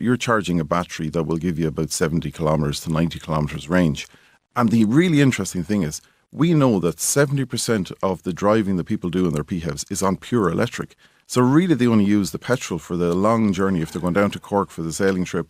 you're charging a battery that will give you about 70 kilometers to 90 kilometers range. And the really interesting thing is we know that 70% of the driving that people do in their PHEVs is on pure electric. So really, they only use the petrol for the long journey if they're going down to Cork for the sailing trip,